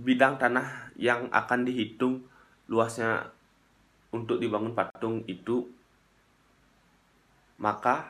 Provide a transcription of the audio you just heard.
bidang tanah yang akan dihitung luasnya untuk dibangun patung itu maka